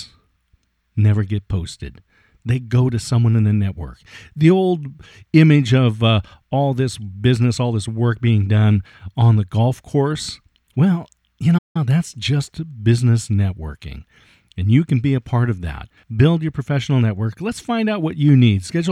never get posted. They go to someone in the network. The old image of uh, all this business, all this work being done on the golf course, well, you know, that's just business networking. And you can be a part of that. Build your professional network. Let's find out what you need. Schedule